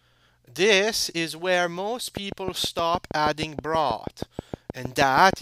This is where most people stop adding broth. And that